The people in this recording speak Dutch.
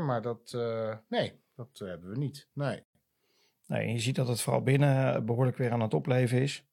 maar dat, eh, nee, dat hebben we niet. Nee. Je ziet dat het vooral binnen behoorlijk weer aan het opleven is.